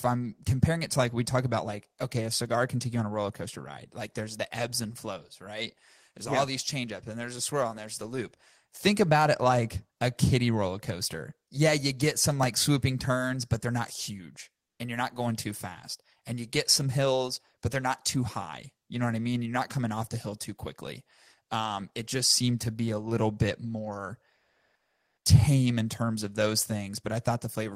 I'm comparing it to like we talk about like okay a cigar can take you on a roller coaster ride like there's the ebbs and flows right there's yeah. all these changeups, and there's a swirl, and there's the loop. Think about it like a kiddie roller coaster. Yeah, you get some like swooping turns, but they're not huge, and you're not going too fast. And you get some hills, but they're not too high. You know what I mean? You're not coming off the hill too quickly. Um, it just seemed to be a little bit more tame in terms of those things, but I thought the flavors